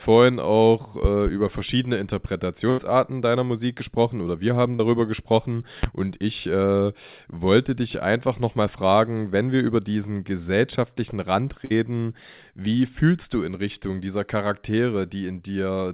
vorhin auch äh, über verschiedene Interpretationsarten deiner Musik gesprochen oder wir haben darüber gesprochen und ich äh, wollte dich einfach nochmal fragen, wenn wir über diesen gesellschaftlichen Rand reden, wie fühlst du in Richtung dieser Charaktere, die in dir